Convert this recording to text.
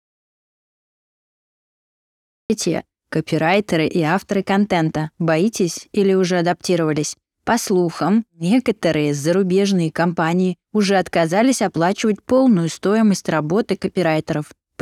Третье. Копирайтеры и авторы контента. Боитесь или уже адаптировались? По слухам, некоторые зарубежные компании уже отказались оплачивать полную стоимость работы копирайтеров.